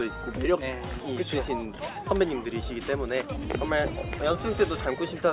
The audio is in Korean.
있고 매력이 네, 있으신 그렇 선배님들이시기 때문에 정말 연습생 때도 닮고 싶다는